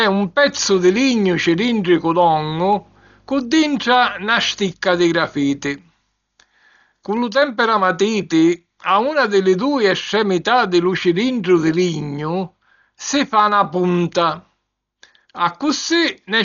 un pezzu di lignu cilìndricu longu, cu dintra na sticca di grafiti. Cu lu temperamatiti a una di li dui estremità di lu cilindru di lignu si fa na punta, accussì